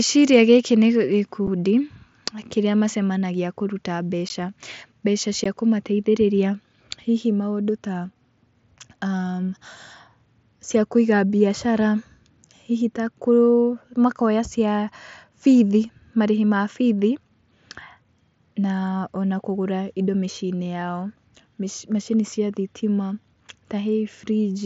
Gwĩciria gĩkĩ nĩ gĩkundi kĩrĩa macemanagia kũruta mbeca, mbeca cia kũmateithĩrĩria hihi maũndũ ta ciakũiha biacara, hihi ta makoya cia bithi, marĩhi ma bithi na ona kũgũra indo mĩcinĩ yao, macini cia thitima tahihi friji,